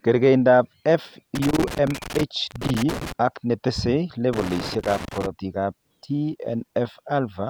Kerkeindab FUMHD ak netesee levolisiek ab korotik ab TNF alpha